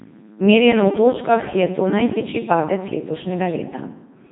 Merjeno v točkah je to največji padec letošnjega leta.